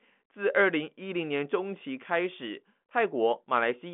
自二零一零年中期开始，泰国、马来西